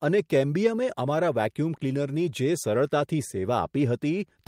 અને કેમ્બિયમે અમારા વેક્યૂમ ક્લીનરની જે સરળતાથી સેવા આપી હતી